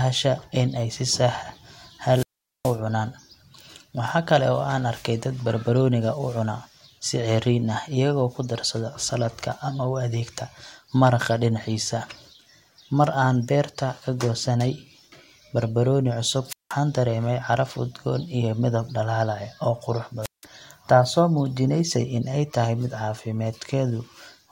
sahasha in ay si sahal cunaan. Waxa kale oo aan arkay dad barbarooniga u cuna si ceeriin ah, iyagoo ku darsada saladka ama u adeegta maraqa dhinaciisa. Mar aan beerta ka goosanay barbarooni cusub, waxaan dareemay caraf udgoon iyo midab dhalaalaya oo qurux badan, taasoo muujinaysay in ay tahay mid caafimaadkeedu